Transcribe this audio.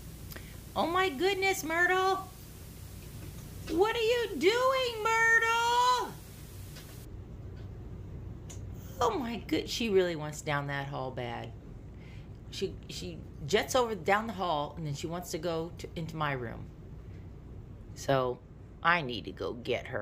Oh my goodness, Myrtle. What are you doing, Myrtle? Oh my good, she really wants down that hall bad. She she jets over down the hall and then she wants to go to, into my room. So I need to go get her.